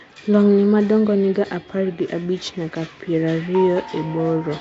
lwang'ni madongo niga apar gi abich nyaka pier ariyo e bor